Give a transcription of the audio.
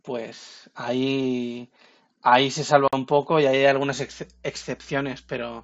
pues ahí, ahí se salva un poco y ahí hay algunas ex- excepciones, pero